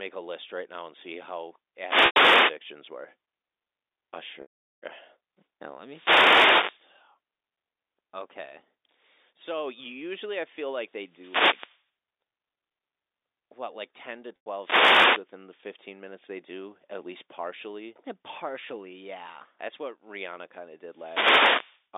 make a list right now and see how accurate our predictions were. Usher. Now let me see. Set list. Okay. So usually I feel like they do like what like 10 to 12 songs within the 15 minutes they do at least partially partially yeah that's what rihanna kind of did last year